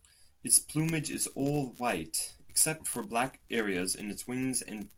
Its plumage is all white except for black areas in its wings and